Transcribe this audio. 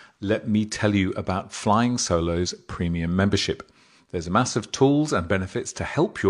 let me tell you about Flying Solo's premium membership. There's a mass of tools and benefits to help your